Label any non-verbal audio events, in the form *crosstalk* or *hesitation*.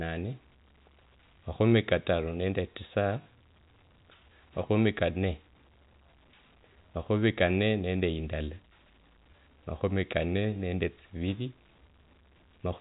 *hesitation* makhumi kataru nende tisa. makhumi kane. makhumi kane nende indale. makhumi kane nende tsivili.